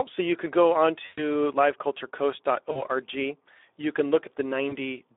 so you could go onto liveculturecoast.org you can look at the 90